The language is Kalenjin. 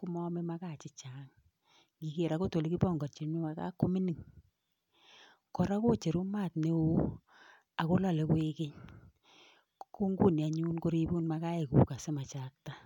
ko maame makaa che chang, ngiker akot olekipanganchin makaa ko mining, kora kocheru maat ne oo akolale koekeny, ko nguni anyun koribun makaikuk asimachakta,